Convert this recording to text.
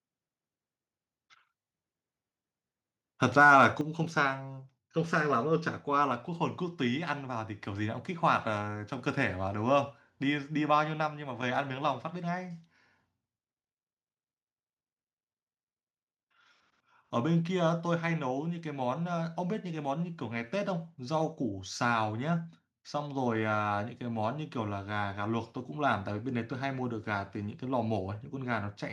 thật ra là cũng không sang không sang lắm đâu chả qua là quốc hồn quốc túy ăn vào thì kiểu gì nó cũng kích hoạt ờ, trong cơ thể mà đúng không đi đi bao nhiêu năm nhưng mà về ăn miếng lòng phát biết ngay Ở bên kia tôi hay nấu những cái món ờ, ông biết những cái món như kiểu ngày Tết không? Rau củ xào nhá. Xong rồi à, những cái món như kiểu là gà gà luộc tôi cũng làm tại vì bên đấy tôi hay mua được gà từ những cái lò mổ ấy, những con gà nó chạy